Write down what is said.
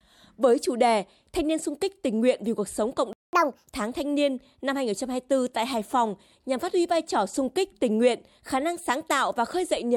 với chủ đề Thanh niên xung kích tình nguyện vì cuộc sống cộng đồng tháng thanh niên năm 2024 tại Hải Phòng nhằm phát huy vai trò xung kích tình nguyện, khả năng sáng tạo và khơi dậy niềm